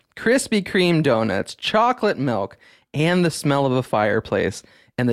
Krispy Kreme donuts, chocolate milk, and the smell of a fireplace. And the